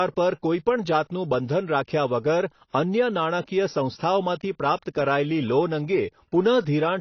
પર કોઈપણ જાતનું બંધન રાખ્યા વગર અન્ય નાણાંકીય સંસ્થાઓમાંથી પ્રાપ્ત કરાયેલી લોન અંગે પુનઃધિરાણ